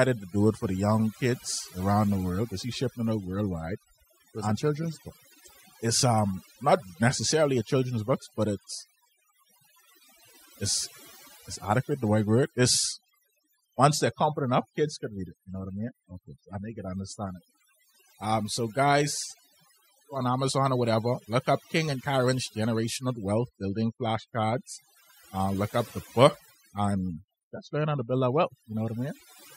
to do it for the young kids around the world because he's shipping it out worldwide. So it's and a children's book. It's um not necessarily a children's book, but it's it's it's adequate. The right word is once they're competent enough, kids could read it. You know what I mean? Okay, so, and they could understand it. Um, so guys, on Amazon or whatever, look up King and Karen's Generational Wealth Building Flashcards. Uh, look up the book and just learn how to build that wealth. You know what I mean?